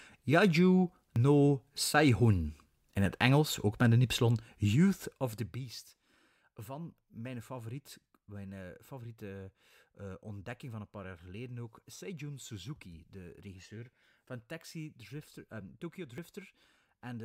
Yaju no Saihun. In het Engels, ook met een Y, Youth of the Beast. Van mijn favoriet mijn eh, favoriete eh, ontdekking van een paar jaar geleden ook, Seijun Suzuki, de regisseur van Taxi Drifter, ehm, Tokyo Drifter, en de